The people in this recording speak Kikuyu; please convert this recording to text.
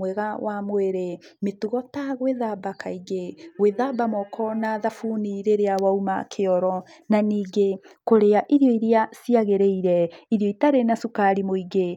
mwega wa mwĩrĩ, mĩtugo ta gũithamba kaingĩ, gũĩthamba moko na thabuni rĩrĩa wauma kĩoro, na ningĩ kũrĩa irio iria ciagĩrĩire, irio itarĩ na cukari mũingĩ,